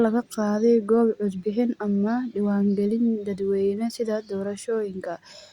laga qaaday goob cod bixin ama diwaan galin dad weyne sida doorashoyinka